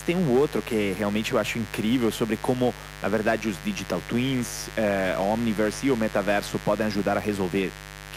tem um outro que realmente eu acho incrível sobre como, na verdade, os digital twins, eh, o Omniverse e o metaverso podem ajudar a resolver aqueles